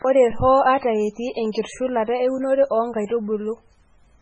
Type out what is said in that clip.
ore hoo ata etii enkitushulata eunore oo nkaitubulu